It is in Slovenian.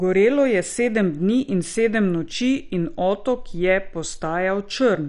Gorelo je sedem dni in sedem noči in otok je postajal črn.